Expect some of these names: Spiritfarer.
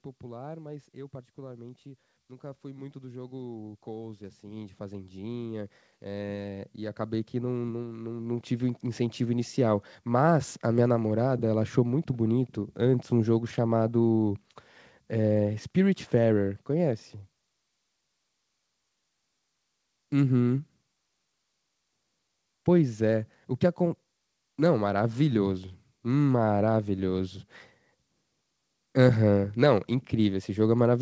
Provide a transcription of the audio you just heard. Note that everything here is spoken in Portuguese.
popular, mas eu, particularmente, nunca fui muito do jogo cozy, assim, de fazendinha, eh, e acabei que não, não, não, não tive o incentivo inicial. Mas a minha namorada, ela achou muito bonito antes um jogo chamado eh, Spiritfarer. Conhece? Uhum. Pois é. O que acon... Não, maravilhoso. Hum, Maravilhoso. Aham. Não, incrível. Esse jogo é